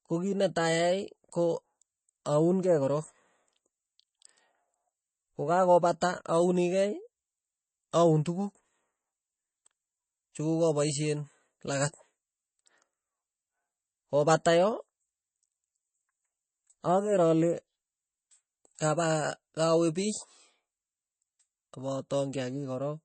ko kiit netai ayai ko aun kei korok, ko kakopata auni kei, aun tukuk chokokapaishen lakat. kopata yo, aker ale kapa kawe piy, apataen kiakiik korok,